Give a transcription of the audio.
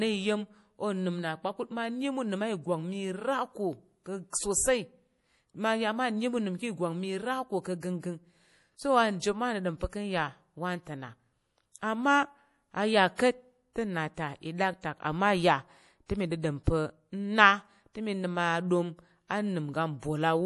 ni yim o nəm na pa̱ ka̱kul pa̱ nza n iya̱m unəm a igwak mi i rako ka sosai ma ya ma n iya̱m unəm ka̱ ìgwak mi ira ko pa̱ gənggəng so wa nji a nɗom pa̱ ka̱ ya wanata na ama aya ka̱t te na ta i dak tak amma ya te mi dədan pa̱ nna te mi nəm a aɗom a nəm ga bo là